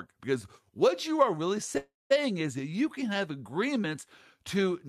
because what you are really saying is that you can have agreements to